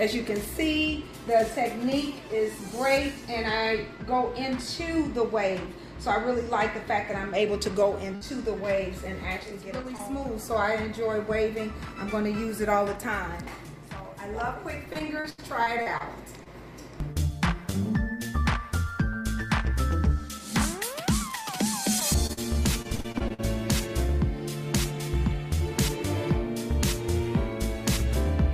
As you can see, the technique is great, and I go into the wave. So I really like the fact that I'm able to go into the waves and actually get really smooth. So I enjoy waving. I'm going to use it all the time. So I love Kwik Fingers. Try it out.